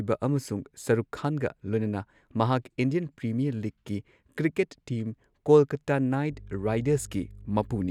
ꯑꯃꯁꯨꯡ ꯁꯥꯍꯔꯨꯈ ꯈꯥꯟꯒ ꯂꯣꯏꯅꯅ ꯃꯍꯥꯛ ꯏꯟꯗꯤꯌꯟ ꯄ꯭ꯔꯤꯃꯤꯌꯔ ꯂꯤꯒꯀꯤ ꯀ꯭ꯔꯤꯀꯦꯠ ꯇꯤꯝ ꯀꯣꯜꯀꯥꯇꯥ ꯅꯥꯏꯠ ꯔꯥꯏꯗꯔꯁꯀꯤ ꯃꯄꯨꯅꯤ꯫